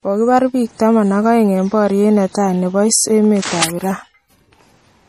Kokibar peek taman ak aeng eng boryat netai nebo 'is'emet tab Iran